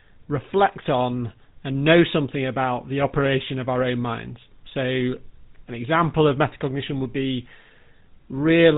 reflect on and know something about the operation of our own minds. So, an example of metacognition would be